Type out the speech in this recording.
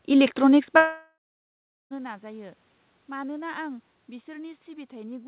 electronics नाजायो, मानोना आं बिसोरनि सिबिथायनि